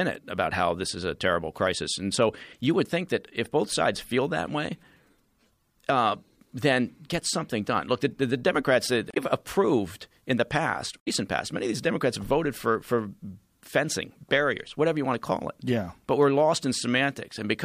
minute about how this is a terrible crisis and so you would think that if both sides feel that way uh, then get something done look the, the, the democrats they've approved in the past recent past many of these democrats voted for for fencing, barriers, whatever you want to call it. Yeah. But we're lost in semantics, and because